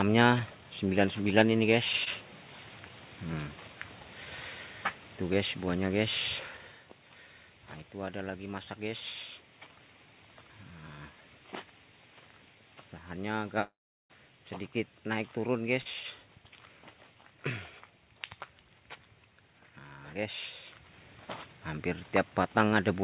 nanamnya 99 ini guys hmm. itu guys buahnya guys nah itu ada lagi masak guys nah, agak sedikit naik turun guys nah guys hampir tiap batang ada